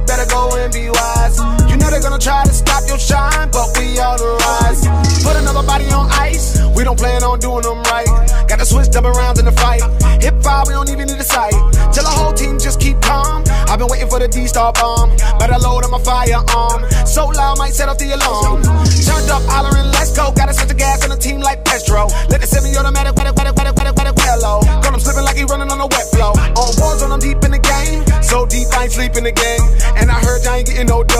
doing them right. Gotta switch double rounds in the fight. Hip fire, we don't even need a sight. Tell the whole team just keep calm. I've been waiting for the D-star bomb. Better load on my firearm. So loud, might set off the alarm. Turned up, hollering, let's go. Gotta switch the gas on the team like Petro. Let the semi-automatic hello. Got him slipping like he running on a wet flow. On wars on, I'm deep in the game. So deep, I ain't sleeping again. And I heard y'all ain't getting no